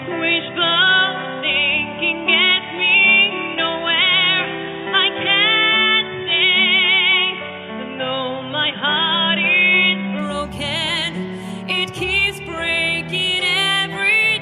wishful.